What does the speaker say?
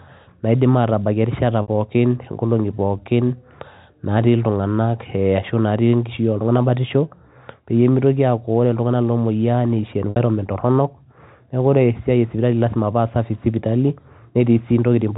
nadim aatabakieki erishata pookin ashua inkolingi pokin natii ilntunganak ashua natii enkishui enye batishoo peyiee miitokii aakuu oree ilntomoyiaa netii environment toronok ashuaa lazima paa safii sipitali netiii intokitin